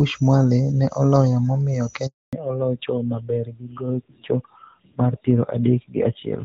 Bush Mwale ne oloyo momiyo Kenya ne olocho maber gi gocho mar piero adek gi achiel